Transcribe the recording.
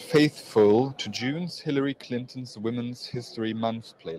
Faithfull to june's Hillary Clinton's Women's History Month